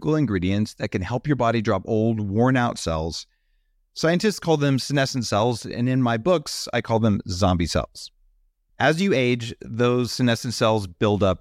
ingredients that can help your body drop old, worn out cells. Scientists call them senescent cells, and in my books, I call them zombie cells. As you age, those senescent cells build up